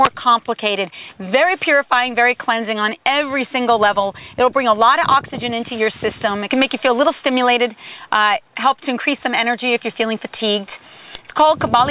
complicated, very purifying, very cleansing on every single level. It'll bring a lot of oxygen into your system. It can make you feel a little stimulated, uh, help to increase some energy if you're feeling fatigued. It's called Kapalabhati